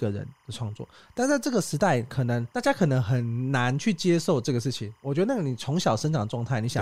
个人的创作。但在这个时代，可能大家可能很难去接受这个事情。我觉得那个你从小生长状态，你想，